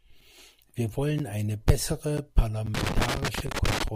Wir wollen eine bessere parlamentarische Kontrolle